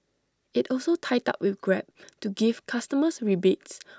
IT also tied up with grab to give customers rebates